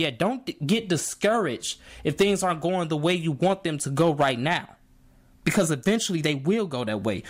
yet. Don't get discouraged if things aren't going the way you want them to go right now because eventually they will go that way.